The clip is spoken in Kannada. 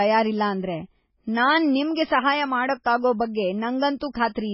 ತಯಾರಿಲ್ಲ ಅಂದ್ರೆ ನಾನ್‌ ನಿಮ್ಗೆ ಸಹಾಯ ಮಾಡಕ್ಕಾಗೋ ಬಗ್ಗೆ ನಂಗಂತೂ ಖಾತ್ರಿ